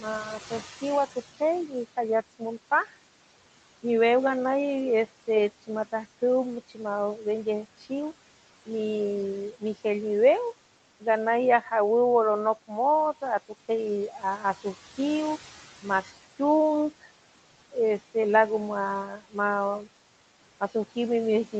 atuquiey nijayats montaj niwew nganüy estechimatajcüwchmawenguejchiw migel niwew nganüy ajawüw olonoc mod atuquiey asuijquiw mastiung se laag masojjiw mimij